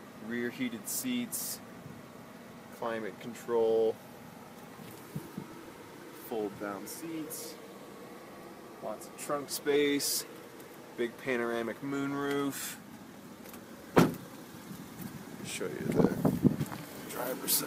rear heated seats, climate control, fold down seats, lots of trunk space, big panoramic moonroof. Show you the driver's